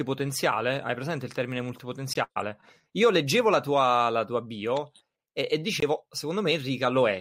multipotenziale? Hai presente il termine multipotenziale? Io leggevo la tua, la tua bio e, e, dicevo, secondo me Enrica lo è.